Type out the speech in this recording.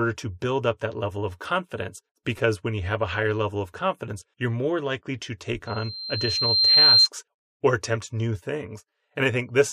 order to build up that level of confidence. Because when you have a higher level of confidence, you're more likely to take on additional tasks or attempt new things. And I think this